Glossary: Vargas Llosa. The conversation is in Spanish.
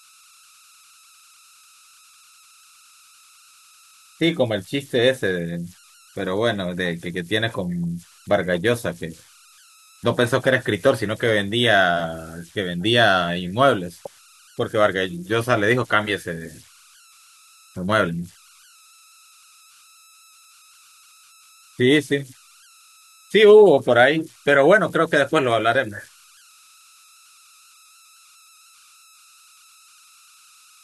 Sí, como el chiste ese, de- pero bueno, de que, que tiene con Vargas Llosa, que no pensó que era escritor, sino que vendía, que vendía inmuebles, porque Vargas Llosa le dijo, cámbiese de, de mueble. ¿no? Sí, sí, sí hubo por ahí, pero bueno, creo que después lo hablaremos.